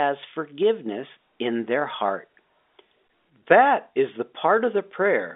has forgiveness in their heart. That is the part of the prayer